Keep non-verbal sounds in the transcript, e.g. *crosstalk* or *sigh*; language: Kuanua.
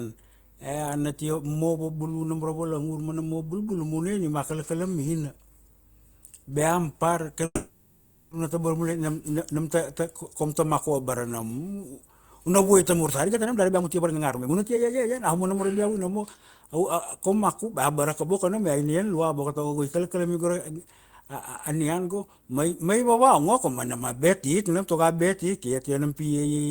ea na tia mo vabulu nam ra valangur ma na mo bulbulu ma una ian ia ma a kalakalami ina bea am par, kir una tabar mule nam na nam ta ta ko kaum ta maku abara nam *hesitation* una vuai tamur tariga ta nam dari ba amu tia warngangar me ma una tia iaiaian au ma namo ra biavui nomo *hesitation* kaum maku ba abaraka boko nam iau ina ian lua boko tago go i kalakalami go ra *hesitation* a nian go ma i vavaongoko ma nam a bet ik nam. tago a bet ik iat io nam pi i